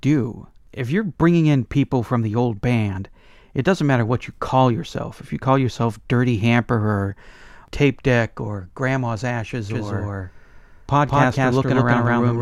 do. If you're bringing in people from the old band, it doesn't matter what you call yourself. If you call yourself Dirty Hamper or Tape Deck or Grandma's Ashes or podcaster looking around the room